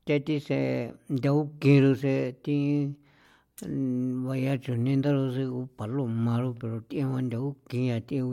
ta thi sen nthao kiro sen thi bayan chujni ndaro sejun paloma ro pero thi nthao kin yaa thi ngo